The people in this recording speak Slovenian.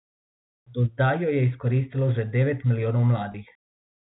Do zdaj jo je izkoristilo že devet milijonov mladih.